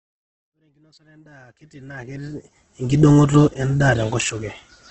ore enkinosata endaa akiti naa keret enkidong'oto endaa tenkoshoke